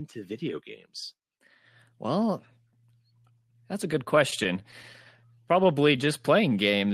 into video games? Well, that's a good question. Probably just playing games.